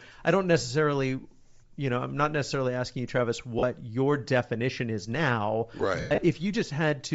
I don't necessarily, you know, I'm not necessarily asking you, Travis, what your definition is now. Right. But if you just had